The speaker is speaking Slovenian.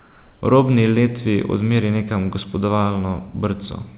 Robni letvi odmeri nekam gospodovalno brco.